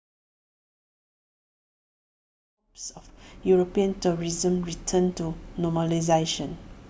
new attack has definitely dashed hopes of european tourism's return to normalisation